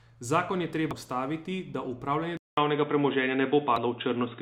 Zakon je treba ustaviti, da upravljanje državnega premoženja ne bo padlo v črno